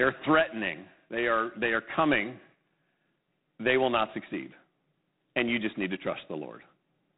are threatening, they are, they are coming. They will not succeed. And you just need to trust the Lord.